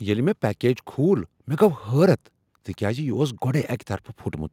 ییٚلہ مےٚ پیکج کھول مےٚ گوٚو حیرت تکیازِ یہ اوس گۄڈے اکہ طرفہٕ پھُٹمت۔